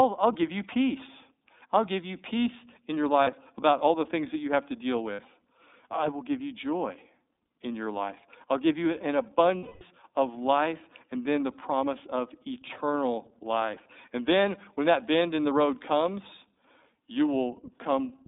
I'll give you peace. I'll give you peace in your life about all the things that you have to deal with. I will give you joy in your life. I'll give you an abundance of life and then the promise of eternal life. And then when that bend in the road comes, you will come